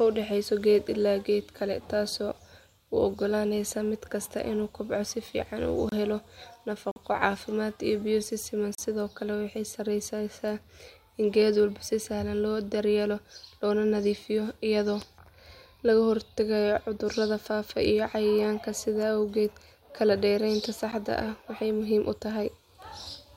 u dhaxaysa geed illaa geed kale taasoo u oggolaanaysa mid kasta inuu kobco si fiican oo uu helo nafaqo caafimaad iyo biyo si siman sidoo kale waxay sahleysaa in geed walba si sahlan loo daryeelo loona nadiifiyo iyadoo laga hortagayo cudurrada faafa iyo cayayaanka sidaas awgeed kala dheeraynta saxda ah waxay muhiim u tahay